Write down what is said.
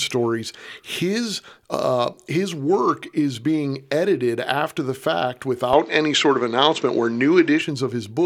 stories. His uh, his work is being edited after the fact without any sort of announcement, where new editions of his book